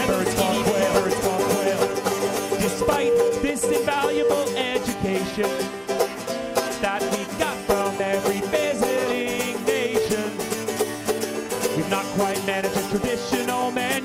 and those itty bitty birds called quail. Despite this invaluable that we got from every visiting nation. We've not quite managed a traditional menu.